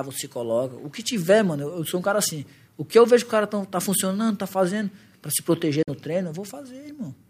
você coloca. O que tiver, mano, eu, eu, sou um cara assim. O que eu vejo que o cara tão, tá funcionando, tá fazendo, para se proteger no treino, eu vou fazer, irmão.